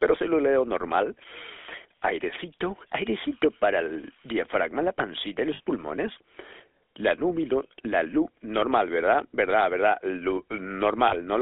Pero si lo leo normal, airecito, airecito para el diafragma, la pancita y los pulmones. La la luz normal, ¿verdad? ¿Verdad? ¿Verdad? normal, no